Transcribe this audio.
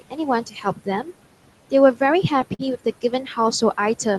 anyone to help them they were very happy with the given household items